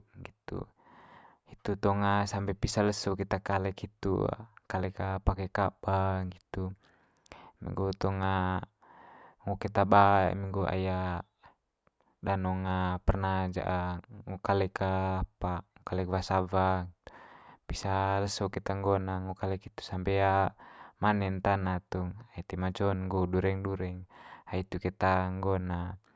nggitu. Hitu tong sampe pisa leso keta kalek hitu kalek pake kaba nggitu. Eme nggo tong ngo keta ba eme nggo ai danong perna ajak ngo kalek apa kalek wa sawa pisa leso keta nggo'n kalek hitu sampe mane'n tana tong toe ma co'n nggo dureng dureng, ai hitu keta nggo'n.